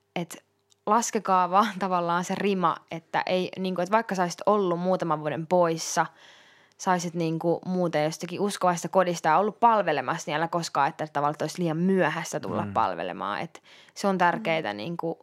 Et laskekaa vaan tavallaan se rima, että, ei, niinku, että vaikka sä olisit ollut muutaman vuoden poissa – saisit niin kuin muuten jostakin uskovaista kodista ja ollut palvelemassa niillä koskaan, että tavallaan olisi liian myöhässä tulla mm. palvelemaan. Et se on tärkeää, mm. niin kuin,